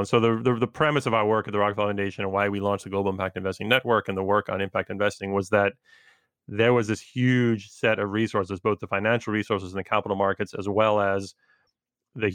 And so the, the, the premise of our work at the Rockefeller Foundation and why we launched the Global Impact Investing Network and the work on impact investing was that there was this huge set of resources, both the financial resources and the capital markets, as well as the